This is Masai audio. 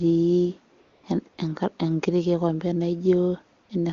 netii enk enkiti kikombe naijio ene